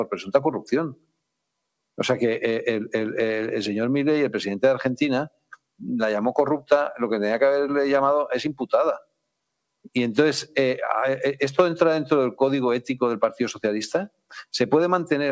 por presunta corrupción. O sea que el, el señor Milley, el presidente de Argentina, la llamó corrupta, lo que tenía que haberle llamado es imputada. Y entonces, eh, eh, ¿esto entra dentro del código ético del Partido Socialista? ¿Se puede mantener